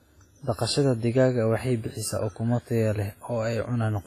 Dhaqashada digaaga waxay bixisaa ukumo tayo leh oo ay cunaan